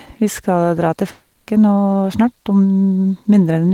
Vi skal dra til nå snart, om mindre enn